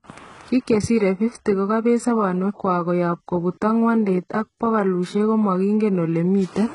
Biik chesiree 50 kokabeet sobonweek kwak koyaab kobutaak ngwandet ak pokolushek komakinken olee miten